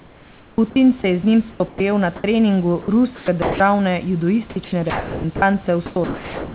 Putin se je z njim spoprijel na treningu ruske državne judoistične reprezentance v Sočiju.